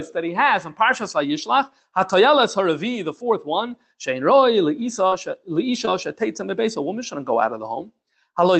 that he has in Parshas Vayishlach, hatoyelas haravi, the fourth one, shein Roy, leisha she'teitzem bebeis, a woman shouldn't go out of the home.